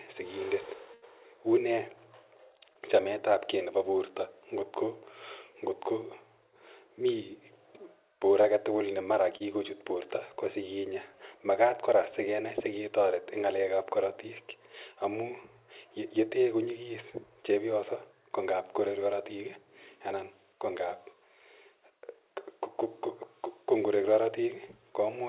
sikindet, une chametapge nepo porto. Ngotko mi por age tugul ne mara kikochut porto ko si kinya. Makat kora si kenai, si ketaret eng' ng'alek ap karatik amu ye te konyigis chepyoso ko ngap korer karatiik anan ko ngap ngorer karatiik i, komuch